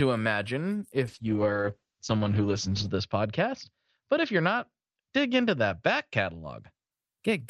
to imagine if you are someone who listens to this podcast, but if you're not, dig into that back catalog. Get